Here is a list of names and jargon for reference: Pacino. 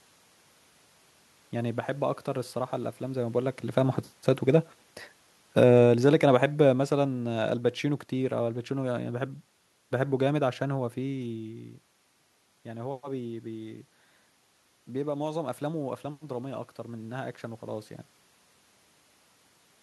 يعني بحب اكتر الصراحه الافلام زي ما بقول لك اللي فيها محادثات وكده آه، لذلك انا بحب مثلا الباتشينو كتير او الباتشينو يعني بحب بحبه جامد عشان هو فيه يعني هو بي بي بيبقى معظم افلامه افلام دراميه اكتر من انها اكشن وخلاص يعني